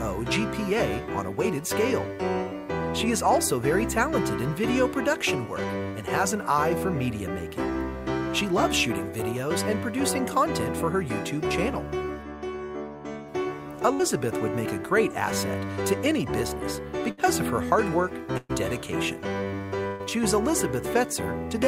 GPA on a weighted scale. She is also very talented in video production work and has an eye for media making. She loves shooting videos and producing content for her YouTube channel. Elizabeth would make a great asset to any business because of her hard work and dedication. Choose Elizabeth Fetzer